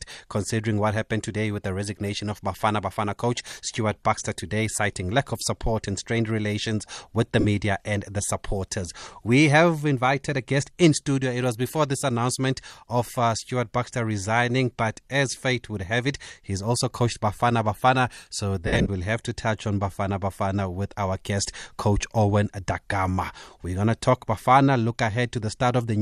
considering what happened today with the resignation of Bafana Bafana coach Stuart Baxter today, citing lack of support and strained relations with the media and the supporters. We have invited a guest in studio. It was before this announcement of uh, Stuart Baxter resigning, but as fate would have it, he's also coached Bafana Bafana. So then we'll have to touch on Bafana Bafana with our guest, Coach Owen Da Gama. We're going to talk Bafana, look ahead to the start of the